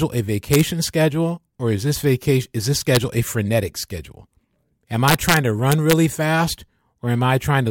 a vacation schedule or is this vacation is this schedule a frenetic schedule? Am I trying to run really fast or am I trying to